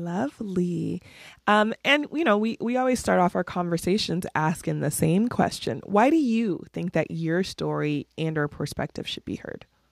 Lovely. Um, and, you know, we, we always start off our conversations asking the same question. Why do you think that your story and or perspective should be heard?